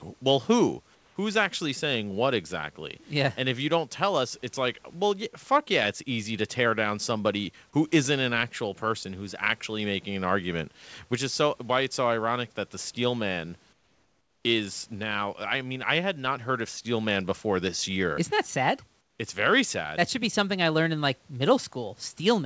well, who? Who's actually saying what exactly? Yeah. And if you don't tell us, it's like, well, yeah, fuck yeah, it's easy to tear down somebody who isn't an actual person who's actually making an argument, which is so why it's so ironic that the Steel Man is now. I mean, I had not heard of Steel Man before this year. Isn't that sad? It's very sad. That should be something I learned in like middle school, steel